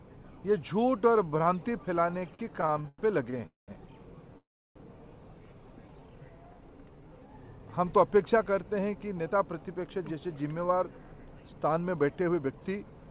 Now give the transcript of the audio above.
ये झूठ और भ्रांति फैलाने के काम पे लगे हैं हम तो अपेक्षा करते हैं कि नेता प्रतिपक्ष जैसे जिम्मेवार स्थान में बैठे हुए व्यक्ति